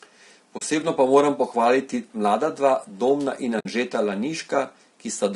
Posebno pa moram pohvaliti mlada dva, Domna in Anžeta Laniška, ki sta